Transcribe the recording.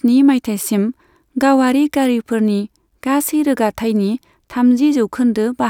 स्नि माइथायसिम, गावारि गारिफोरनि गासै रोगाथाइनि थामजि जौखोन्दो